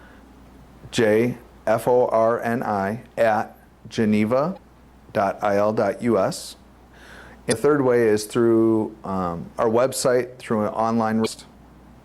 J F O R N I, at geneva.il.us. third way is through um, our website, through an online request.